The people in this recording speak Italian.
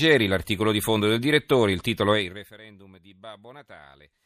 Rangeri, l'articolo di fondo del direttore, il titolo è Il referendum di Babbo Natale.